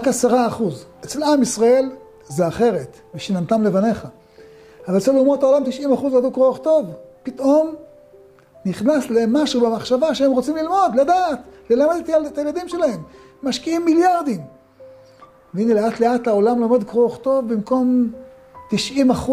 עשרה אחוז. אצל עם ישראל זה אחרת, ושיננתם לבניך. אבל אצל אומות העולם 90 אחוז לא ידעו קרוא וכתוב, פתאום נכנס להם משהו במחשבה שהם רוצים ללמוד, לדעת, ללמד את הילדים שלהם. משקיעים מיליארדים. והנה לאט לאט העולם לומד קרוא וכתוב במקום 90 אחוז